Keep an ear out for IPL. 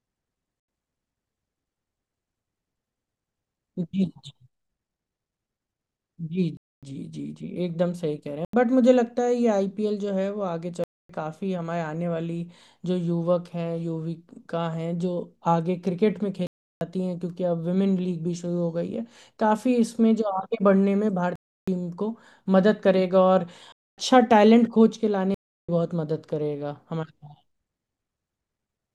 जी जी जी जी जी एकदम सही कह रहे हैं बट मुझे लगता है ये आईपीएल जो है वो आगे चल काफ़ी हमारे आने वाली जो युवक हैं युविका हैं जो आगे क्रिकेट में खेलना चाहती हैं क्योंकि अब विमेन लीग भी शुरू हो गई है काफ़ी इसमें जो आगे बढ़ने में भारतीय टीम को मदद करेगा और अच्छा टैलेंट खोज के लाने बहुत मदद करेगा हमारे